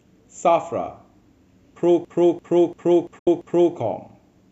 SAFRA Procom